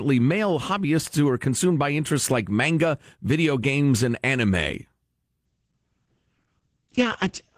male hobbyists who are consumed by interests like manga, video games, and anime. Yeah, I,